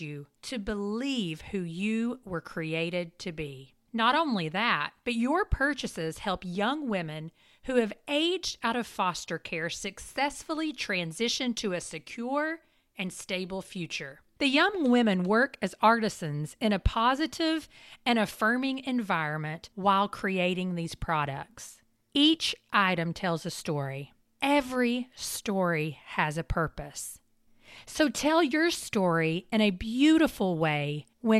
you to believe who you were created to be. Not only that, but your purchases help young women who have aged out of foster care successfully transition to a secure, and stable future. The young women work as artisans in a positive and affirming environment while creating these products. Each item tells a story. Every story has a purpose. So tell your story in a beautiful way when